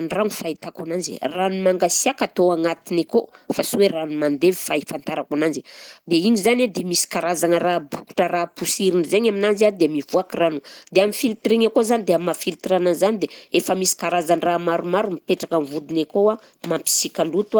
an-dragno fahitako ananjy, rano mangasiaka atao agnatiny akao fa sy hoe rano mandevy fahafantarako ananjy, dia igny zany a dia misy karazagna raha, bokotra raha posirina zaigny aminanjy a dia mivoaka rano, dia amin'ny filtre iny akao zany dia amin'ny maha filtre anazy zany dia efa misy karazan-draha maromaro mipetraka amin'ny vodiny akao mampisika loto